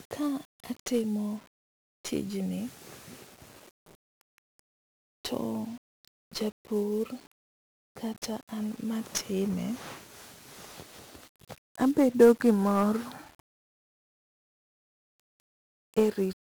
Ka atimo tijni, to japur kata an matime abedo gi mor e rito